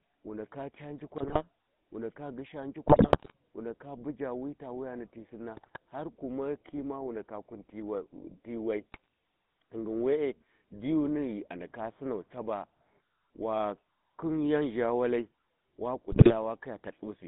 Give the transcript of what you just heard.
wu ndaka canjuwan Wu ndaka gyisha njukwana wu ndaka buja wi ta wugani ti sinna harkumiyakhi ma wi, nda kuma ti wai ghingi wee diyuni ghi a ndaka Sinau caba khi yau zha wai wa ƙudilla wa khiya ta’lhusi